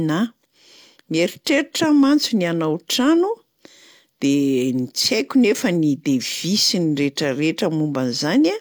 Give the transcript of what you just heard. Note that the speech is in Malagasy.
ahy. Mieritreritra aho mantsy ny hanao trano de tsy haiko nefa ny devis sy ny rehetrarehetra momban'zany a,